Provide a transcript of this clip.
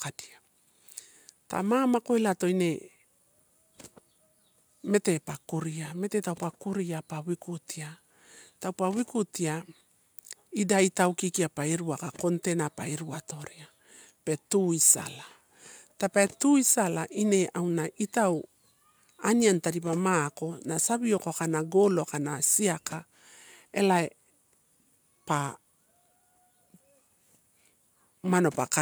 atokaddia. Ta mamaku elato ine, mete pa kuria, mete taupe kuria pa wikutia, taupe wikutia idai itau kikiai pa containai pa irua atoria pe tuisala, tape tuisala ine auna itau aniani tadipa mako, na savioka ako na golo aka siaka elae pa, umano pa